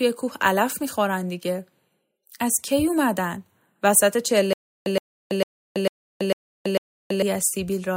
توی کوه علف میخورن دیگه از کی اومدن وسط چله از سیبیل را